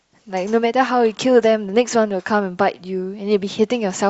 like no matter how you kill them the next one will come and bite you and you'll be hitting yourself